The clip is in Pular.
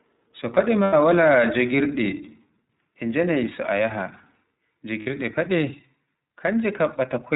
so paɗe waala joogirde ɗe njaanai so a yaaha, joogirde paɗe kanje kaɓɓa taa